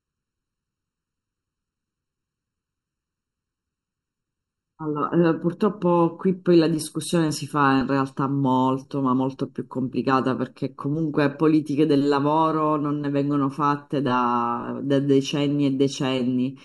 Allora, eh, purtroppo qui poi la discussione si fa in realtà molto, ma molto più complicata perché comunque politiche del lavoro non ne vengono fatte da, da decenni e decenni.